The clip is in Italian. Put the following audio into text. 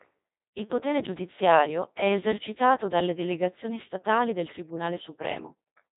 Il potere giudiziario è esercitato dalle delegazioni statali del Tribunale supremo.